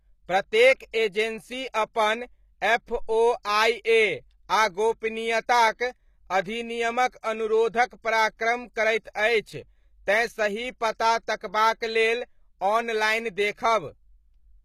प्रत्येक एजेन्सी अपन एफओआइए आ गोपनीयताक अधिनियमक अनुरोधक पराक्रम करैत अछि तैँ सही पता तकबाक लेल ऑनलाइन देखब।